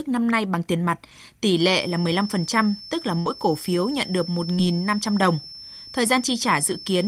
năm nay bằng tiền mặt, tỷ lệ là 15%, tức là mỗi cổ phiếu nhận được 1.500 đồng. Thời gian chi trả dự kiến vào